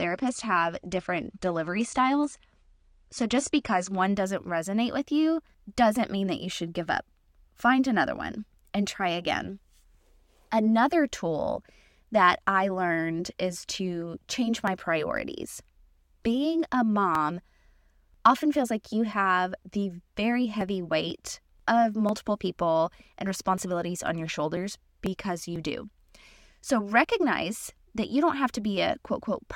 therapists have different delivery styles. So just because one doesn't resonate with you doesn't mean that you should give up. Find another one and try again. Another tool that I learned is to change my priorities. Being a mom often feels like you have the very heavy weight of multiple people and responsibilities on your shoulders because you do. So recognize that you don't have to be a quote, quote,